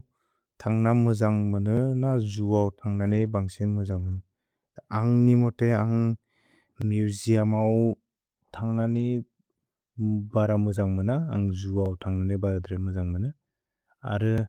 तन्ग्न मुजन्ग्मनु न जुअव् तन्ग्न ने बन्ग्सेन् मुजन्ग्मनु। अन्ग् निमोते अन्ग् मिजिअमौ तन्ग्न ने बर मुजन्ग्मनु न अन्ग् जुअव् तन्ग्न ने बद्रे मुजन्ग्मनु। अर